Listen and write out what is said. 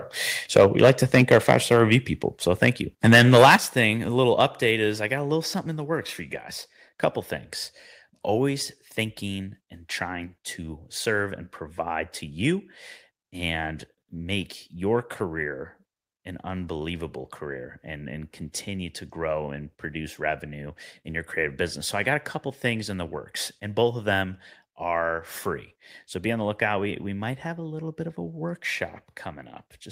So we like to thank our five star review people. So thank you. And then the last thing, a little update is I got a little something in the works for you guys. A couple things. Always thinking and trying to serve and provide to you and make your career an unbelievable career and and continue to grow and produce revenue in your creative business. So I got a couple things in the works, and both of them are free. So be on the lookout. We we might have a little bit of a workshop coming up. Just